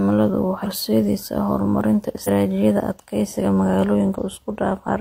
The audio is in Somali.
cimiladu waxay horseedaysaa horumarinta istaraatiijiyada adkeysiga magaalooyinka isku dhafan